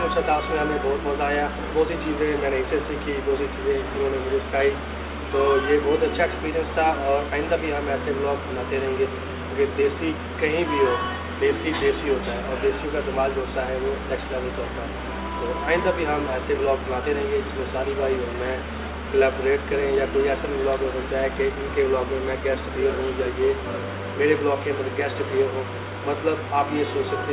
जो सचा उसमें हमें बहुत मज़ा आया बहुत सी चीज़ें मैंने इनसे सीखी बहुत सी चीज़ें उन्होंने मुझे सिखाई तो ये बहुत अच्छा एक्सपीरियंस था और आइंदा भी हम ऐसे ब्लॉग बनाते रहेंगे क्योंकि देसी कहीं भी हो देसी देसी होता है और देसी का दिमाग जो होता है वो नेक्स्ट लेवल का होता है तो आइंदा भी हम ऐसे ब्लॉग बनाते रहेंगे जिसमें सारी भाई और मैं कलेबरेट करें या कोई ऐसा भी ब्लॉग हो सकता है कि इनके ब्लॉग में मैं गेस्ट भी हूँ या ये मेरे ब्लॉग के अंदर गेस्ट भी हो मतलब आप ये सोच सकते